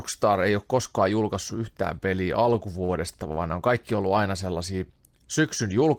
Rockstar ei ole koskaan julkaissut yhtään peliä alkuvuodesta, vaan ne on kaikki ollut aina sellaisia syksyn